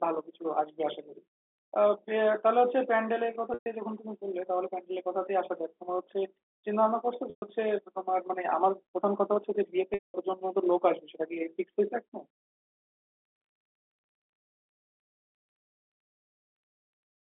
ভালো কিছু আসবে আশা করি আহ, পে- তাহলে হচ্ছে প্যান্ডেলের কথা দিয়ে যখন তুমি বললে তাহলে প্যান্ডেলের কথা দিয়ে আসা যাক তোমার হচ্ছে চিন্তা ভাবনা করছো হচ্ছে তোমার মানে আমার প্রথম কথা হচ্ছে যে বিয়েতে কতজন মতো লোক আসবে সেটা কি ফিক্স হয়েছে এখন